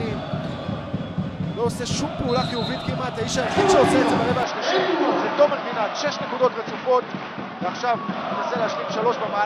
לא עושה שום פעולה חיובית כמעט, האיש היחיד שעושה את זה ברבע השלישי זה תומר גינת, שש נקודות רצופות, ועכשיו ננסה להשלים שלוש